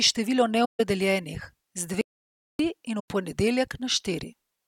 število neopredeljenih, z tri in ponedeljek na štiri.